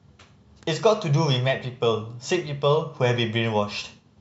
it's got to do with mad people sick people who have been brainwashed